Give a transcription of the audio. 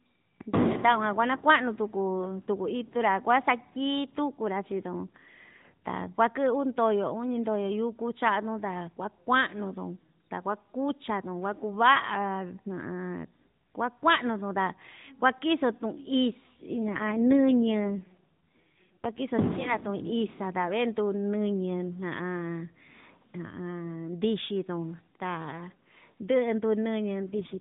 ndɨ'ɨ takuan kuanakua'nu tuku tuku itu‑ra kuasatyii tuku‑ra chii‑tun ta kuakɨ'ɨ uu ndoyo uñi ndoyo yúku cha'a‑tun ta kuakua'nu‑tun ta kuakucha‑tun kuaku va'a kuakua'nu‑tun ta kuakiso‑tun is nɨñɨ kuakiso isa ta vee‑ndu nɨñɨ ndixi‑tun ta ndɨ'ɨ nduu nɨñɨ ndixi‑tun